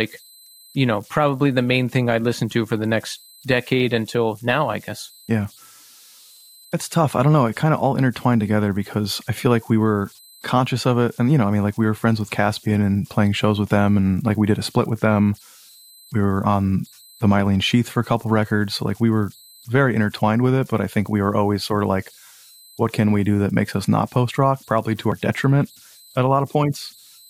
like you know probably the main thing i listened to for the next decade until now i guess yeah it's tough i don't know it kind of all intertwined together because i feel like we were conscious of it. And, you know, I mean, like we were friends with Caspian and playing shows with them. And like we did a split with them. We were on the Mylene Sheath for a couple records. So like we were very intertwined with it. But I think we were always sort of like, what can we do that makes us not post rock? Probably to our detriment at a lot of points.